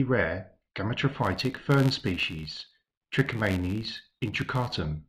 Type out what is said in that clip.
rare gametophytic fern species, "Trichomanes intricatum".